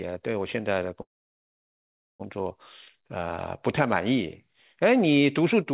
也对我现在的工作，呃，不太满意。哎，你读书读